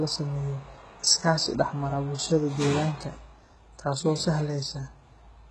la sameeyo iskaashi dhex mara bulshada deegaanka, taasoo sahlaysa